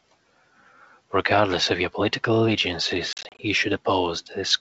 Regardless of your political allegiances, you should oppose this